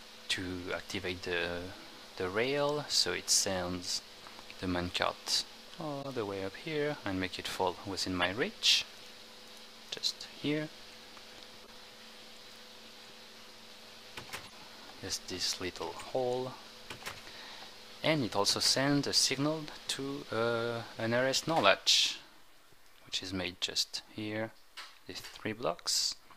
to activate the the rail so it sends the minecart all the way up here and make it fall within my reach just here just this little hole and it also sends a signal to uh, an RS NOR latch which is made just here these three blocks